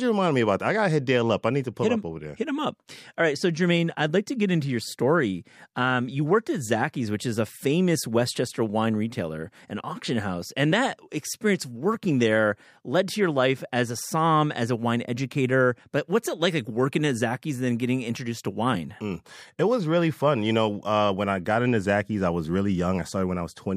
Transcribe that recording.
you reminded me about that. I gotta hit Dale up. I need to pull him, up over there. Hit him up. All right, so Jermaine, I'd like to get into your story. Um, you worked at Zachy's, which is a famous Westchester wine retailer, an auction house, and that experience working there led to your life as a som, as a wine educator. But what's it like, like working at Zachy's, and then getting introduced to wine? Mm. It was really fun. You know, uh, when I got into Zachy's, I was really young. I started when I was 20